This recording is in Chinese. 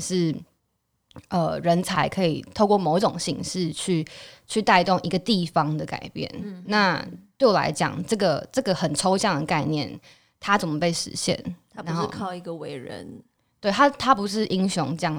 是，呃，人才可以透过某种形式去去带动一个地方的改变。那对我来讲，这个这个很抽象的概念，它怎么被实现？它不是靠一个伟人，对他，他不是英雄降